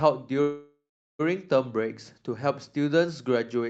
held during term breaks to help students graduate